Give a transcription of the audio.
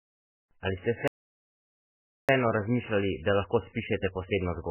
Ali ste vseeno razmišljali, da lahko spišete posebno